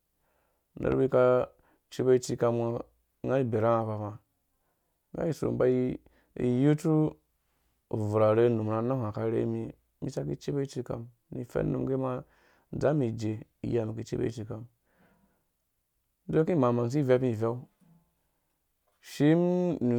unerwi aka cipuwe itsikam nga ai bera nga afãfã nggea itsu umum ĩbai yitu ubvur arherhu num ra nanga aka rherhe rimi isaki cipue itsikam mum ni ifɛn unum ngge ungu ama adzamum ijee iyia unum iki cipuwe itsikam mum indzowuku imang-mang isi ivepu iveu shim nu